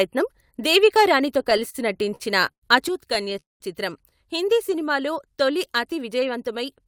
ప్రయత్నం, దేవికా రాణితో కలిసి నటించిన అఛూత్ కన్య చిత్రం, హిందీ సినిమాలో తొలి అతి విజయవంతమై ప్రజాదరణ పొందిన